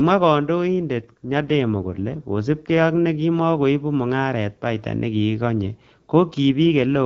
konyoindet Nyandemo kole,''kosiibge ak nekimon kooibu mungarok baita nekikikonye, ko bik eleo